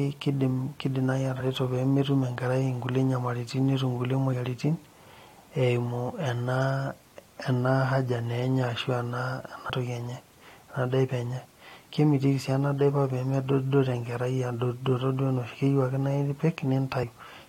kitoki atareto pemetum enkerai nkulie nyamalitin eimu kuna tokitin enye kemitiki si enadipa pemedoto enkerai keyieu ake